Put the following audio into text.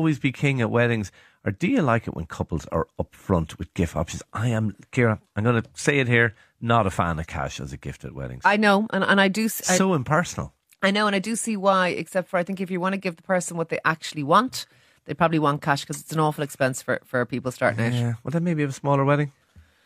always be king at weddings? Or do you like it when couples are upfront with gift options? I am, Ciara, I'm going to say it here, not a fan of cash as a gift at weddings. I know, and, and I do. I, so impersonal. I know, and I do see why, except for I think if you want to give the person what they actually want, they probably want cash because it's an awful expense for, for people starting out. Yeah, well, then maybe have a smaller wedding.